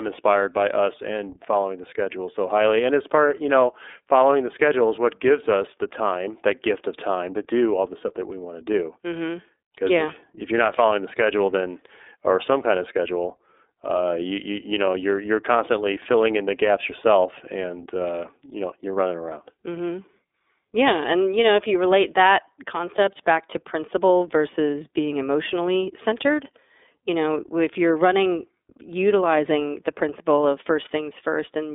inspired by us and following the schedule so highly. And it's part, you know, following the schedule is what gives us the time, that gift of time to do all the stuff that we want to do. Mm-hmm. Because yeah. if, if, you're not following the schedule, then or some kind of schedule, uh, you, you you know you're you're constantly filling in the gaps yourself, and uh, you know you're running around. Mm-hmm. Yeah, and you know if you relate that concept back to principle versus being emotionally centered, you know if you're running utilizing the principle of first things first and